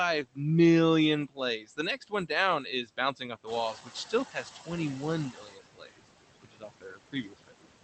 million plays. The next one down is Bouncing Off the Walls, which still has 21 million plays, which is off their previous record.